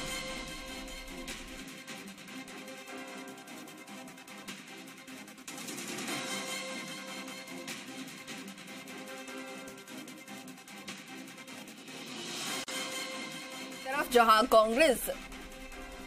जहां कांग्रेस